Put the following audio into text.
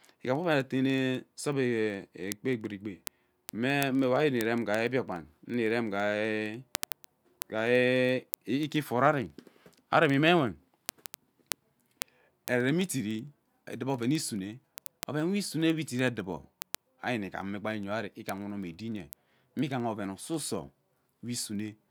ighma we ebe atene soap ee ekpe egbrigbe me we ari nnirem ghai Biakpan nnerem ghee ike foro ari. aremime uwe ererem edit edubo oven isune oven we isume we ediridi edube ari ighama kpa yiori ewe igha unom edi nye mme igha oven usoso we isume